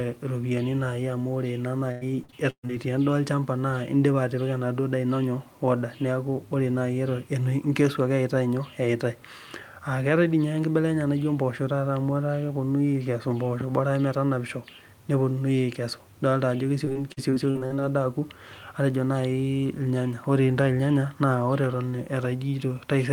etii endaa olchamba indipa atipika order ino neaku inkesu ake eyaitae akeetae si amu atan keponui akesu mpoosho idolita ajo kesiokisioki inadaa aoku atejo nai irnyanya ore eta ijo taisere